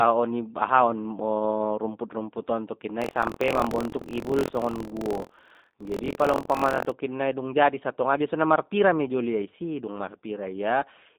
aha on rumput rumput on tokinnai sampe mambontuk ibul songon guo jadi pala umpamana tokinnai dung jadi satonga marpira mei jolo ia isi dung marpira ia